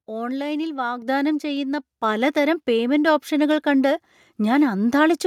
ഓൺലൈനിൽ വാഗ്ദാനം ചെയ്യുന്ന പലതരം പേയ്മെന്‍റ് ഓപ്ഷനുകൾ കണ്ട് ഞാൻ അന്ധാളിച്ചു